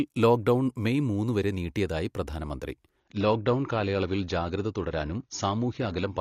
Lockdown May മൂന്നു വരെ നീട്ടിയതായി പ്രധാനമന്ത്രി. ലോക്ക് ഡൗൺ കാലയളവിൽ ജാഗ്രത തുടരാനും സാമൂഹ്യ അകലം